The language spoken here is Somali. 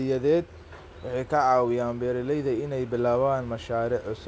maaliyadeed waxay ka caawiyaan beeralayda inay bilaabaan mashaariic cusub.